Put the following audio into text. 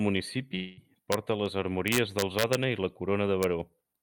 municipi porta les armories dels Òdena i la corona de baró.